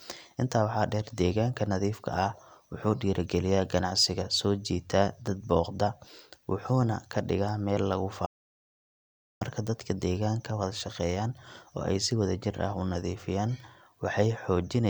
Intaa waxaa dheer, deegaanka nadiifka ah wuxuu dhiirrigeliyaa ganacsiga, soo jiitaa dad booqda, wuxuuna ka dhigaa meel lagu faano. marka dadka deegaanka wada shaqeeyaan oo ay si wadajir ah u nadiifiyaan, waxay xoojinaysaa